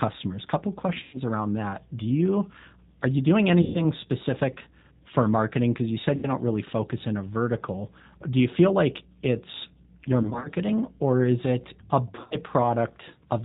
customers? Couple questions around that. Do you are you doing anything specific for marketing? Because you said don't really focus in a vertical. Do you feel like it's your marketing, or is it a byproduct of